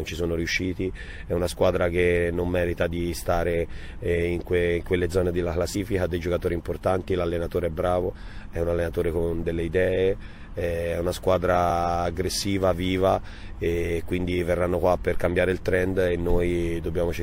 ci sono riusciti. È una squadra che non merita di stare eh, in, que, in quelle zone della classifica, ha dei giocatori importanti, l'allenatore è bravo, è un allenatore con delle idee è una squadra aggressiva, viva e quindi verranno qua per cambiare il trend e noi dobbiamo